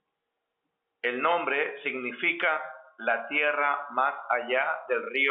El nombre significa ""la tierra más allá del